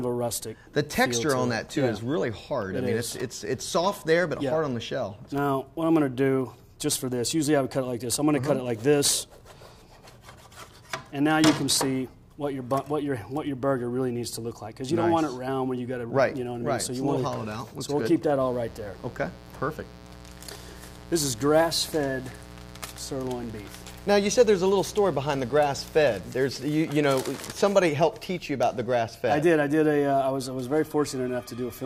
of a rustic. The texture on that, too, yeah. is really hard. It I mean, it's, it's, it's soft there, but yeah. hard on the shell. Now, what I'm going to do, just for this, usually I would cut it like this. I'm going to uh -huh. cut uh-huh. it like this. And now you can see what your what your what your burger really needs to look like because you nice. don't want it round when you got to right. you know what I mean? so you want to hollow it out. Looks so we'll good. keep that all right there. Okay, perfect. This is grass-fed sirloin beef. Now you said there's a little story behind the grass fed. There's you, you know somebody helped teach you about the grass fed. I did. I did a. Uh, I was I was very fortunate enough to do a film